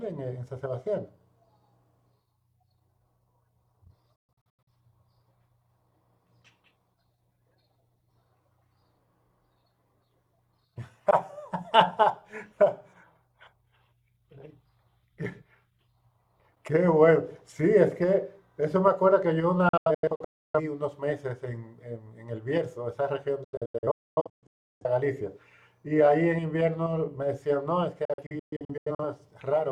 En, en San Sebastián. Qué bueno. Sí, es que eso me acuerda que yo una época viví unos meses en, en- en el Bierzo, esa región de, de León, que está pegada a Galicia. Y ahí en invierno me decían, no, es que aquí en invierno es raro